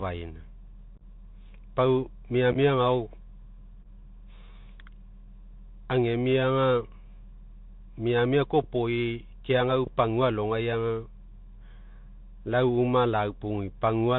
lafaina. Pau miamia agao, agemiaga, miamia koaopoi keagau pagua alogaiga, iau umu laupugui, pagua